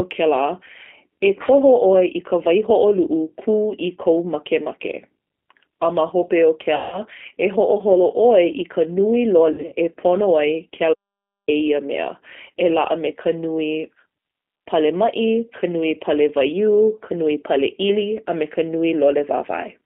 o kēlā, e koho ʻoe i ka waihoʻoluʻu kū i kou makemake. A ma hope o kēlā, e hoʻoholo ʻoe i ka nui lole e pono ai kēlā kēia mea. E laʻa me ka nui pale maʻi, ka nui pale waiū, ka nui paleʻili, a me ka nui lole wāwae.